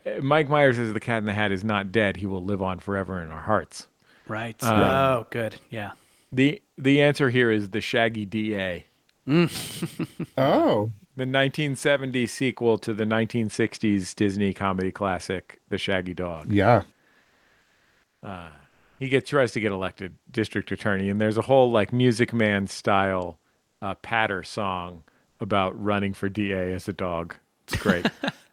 Mike Myers is the Cat in the Hat is not dead. He will live on forever in our hearts. Right. Um, oh, good. Yeah. The the answer here is the Shaggy DA. Mm. oh. The 1970 sequel to the 1960s Disney comedy classic, The Shaggy Dog. Yeah. Uh, he gets tries to get elected district attorney, and there's a whole like Music Man style uh, patter song about running for DA as a dog. It's great.